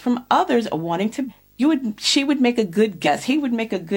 from others wanting to be a guest. You know, I get the you would she would make a good guess he would make a good